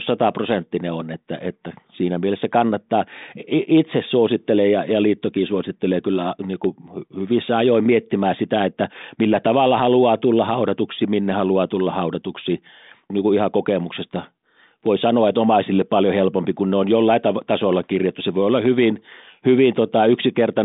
sataprosenttinen on, että, että siinä mielessä kannattaa. Itse suosittelee ja, ja liittokin suosittelee kyllä niin kuin hyvissä ajoin miettimään sitä, että millä tavalla haluaa tulla haudatuksi, minne haluaa tulla haudatuksi niin kuin ihan kokemuksesta – voi sanoa, että omaisille paljon helpompi, kun ne on jollain tasolla kirjattu. Se voi olla hyvin, hyvin tota, yksikertainen